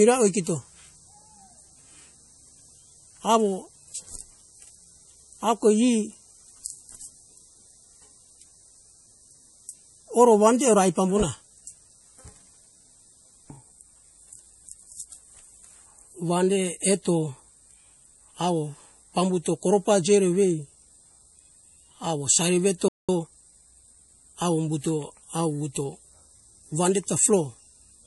mirawo kito awo auko e oro wandeo ai pambuna wande eto awo pambuto koropa jero vei awo sari veto hawo umbuto awuwuto vande ta flo